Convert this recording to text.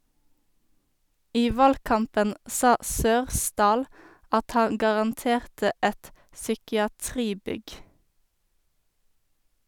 I valgkampen sa Sørsdahl at han garanterte et psykiatribygg.